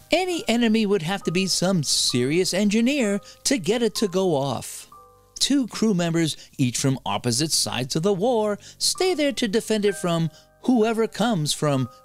Any enemy would have to be some serious engineer to get it to go off. two crew members, each from opposite sides of the war, stay there to defend it from whoever comes from